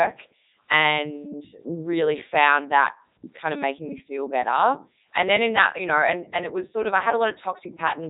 work and really found that kind of making me feel better. And then in that, you know, and and it was sort of I had a lot of toxic patterns